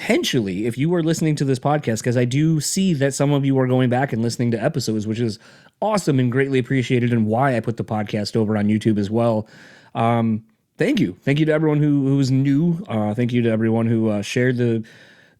potentially, if you are listening to this podcast, because I do see that some of you are going back and listening to episodes, which is awesome and greatly appreciated, and why I put the podcast over on YouTube as well. Um, thank you, thank you to everyone who who was new. Uh, thank you to everyone who uh, shared the